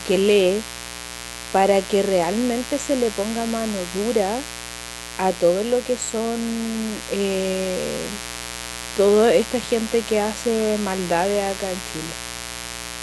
Bukele para que realmente se le ponga mano dura a todo lo que son eh, toda esta gente que hace maldades acá en Chile.